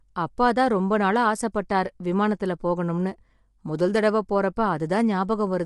அப்பா தான் ரொம்ப நாளா ஆசைப்பட்டார் விமானத்துலப் போகனும்னு, முதல் தடவை போறப்ப அது தான் ஞாபகம்